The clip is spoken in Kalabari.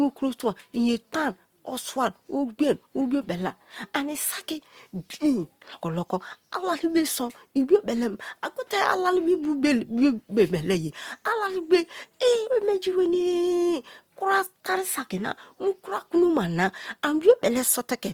okro gbin ba, i ye toma o swai o gbin obio belai ani saki piki lokoloko onorime so i biobelem a gote ovalibe biobeleye alalibe i menji weniii̱ kura toru saki na kura kuno nia na ami bio bele so te ke